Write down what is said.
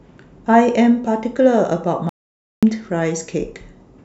I Am particular about My Steamed Rice Cake